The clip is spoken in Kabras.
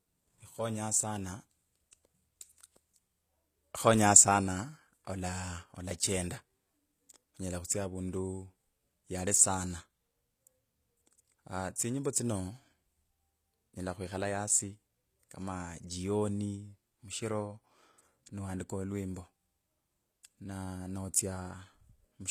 ikhonya sana ola olachenda onyela khutsya avundu yale sana. tsinyimbo tsino nyela khwikhala gasi, kama jioni mushiro ni wandika olwimbo, na natsya